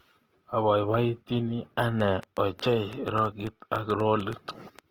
Abaibaityini ane ochei rockit ak rollit